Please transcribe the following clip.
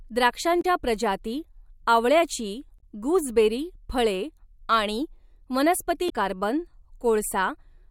द्राक्षांच्या प्रजाती, आवळ्याची गूजबेरी फळे आणि वनस्पतीजन्य कार्बन कोळसा